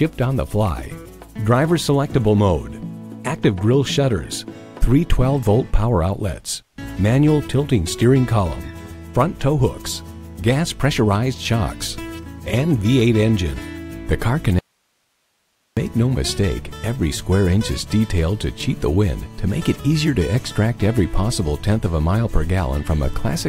shift on the fly, driver selectable mode, active grille shutters, 312 volt power outlets, manual tilting steering column, front tow hooks, gas pressurized shocks, and V8 engine. The Car Connection make no mistake, every square inch is detailed to cheat the wind to make it easier to extract every possible tenth of a mile per gallon from a classically